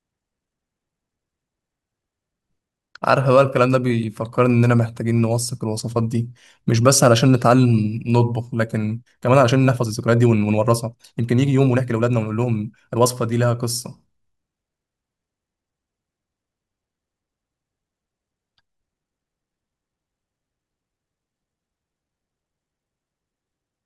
عارف بقى الكلام ده بيفكرني اننا محتاجين نوثق الوصفات دي مش بس علشان نتعلم نطبخ لكن كمان علشان نحفظ الذكريات دي ون- ونورثها يمكن يجي يوم ونحكي لاولادنا ونقول لهم الوصفه دي لها قصه